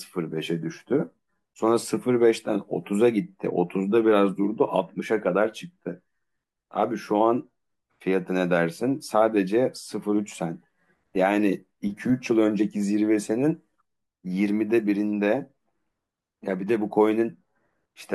0.5'e düştü. Sonra 0.5'ten 30'a gitti. 30'da biraz durdu, 60'a kadar çıktı. Abi şu an fiyatı ne dersin? Sadece 0.3 sent. Yani 2-3 yıl önceki zirvesinin 20'de birinde ya bir de bu coin'in işte